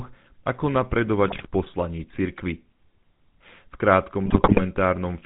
ako napredovať v poslaní cirkvy. V krátkom dokumentárnom